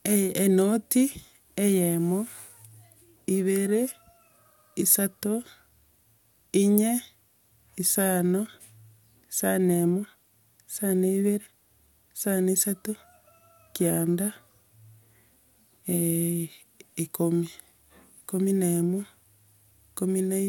E- enoti, eyemo ibere isato, inye, isano, isanemo isano na ibere, isano na isato kianda, ikomi. Ikomi na emo ikomi na